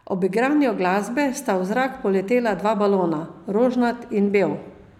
Ob igranju glasbe sta v zrak poletela dva balona, rožnat in bel.